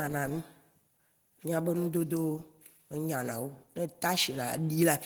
na nu mia be ŋdodowo enya na wo, ne tache eɖi le afi